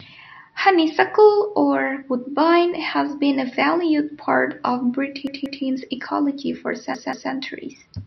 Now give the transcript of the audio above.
Honeysuckle, or woodbine, has been a valued part of Britain's ecology for centuries.